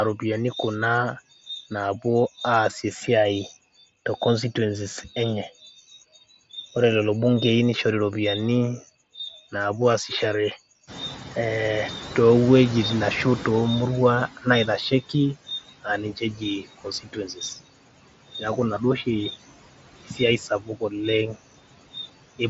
aaropiani kuna naapuo aas esiai te constituencies enye. Ore lelo bungei neishori ropiani naapuoasiahore topuejitin ashu toomurua naitasheiki aaninche eji constituencies[c s] neaku ina duo oshi esiai sapuk oleng'